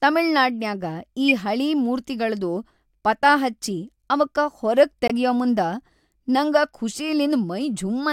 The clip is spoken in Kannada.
ತಮಿಳ್ನಾಡಿನ್ಯಾಗ ಈ ಹಳೀ ಮೂರ್ತಿಗಳ್ದು ಪತಾಹಚ್ಚಿ ಅವಕ್ಕ ಹೊರಗ್‌ ತಗಿಯಮುಂದ ನಂಗ ಖುಷಿಲಿಂದ್ ಮೈ ಜುಂ